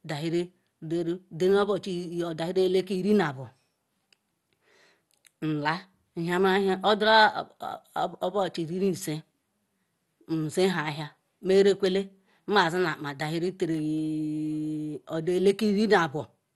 dahiri rera dem runu obuchi odahiri elekiri iri-nabu nla nhiamara-ewhi odula obuchi iri neke nzcha-ahia merekole nma i na-akpa dahera tilliliowa odu elekiri Irinabu